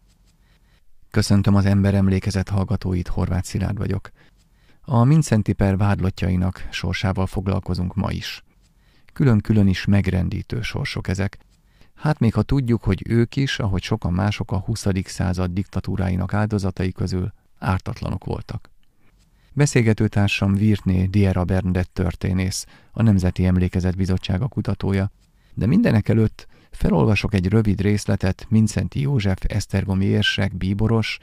Köszöntöm az ember emlékezett hallgatóit, Horváth Szilárd vagyok. A Mincenti per vádlottjainak sorsával foglalkozunk ma is. Külön-külön is megrendítő sorsok ezek. Hát még ha tudjuk, hogy ők is, ahogy sokan mások a 20. század diktatúráinak áldozatai közül ártatlanok voltak. Beszélgető társam Virtné Diera Bernadett történész, a Nemzeti Emlékezet Bizottsága kutatója, de mindenek előtt Felolvasok egy rövid részletet Mincenti József Esztergomi érsek bíboros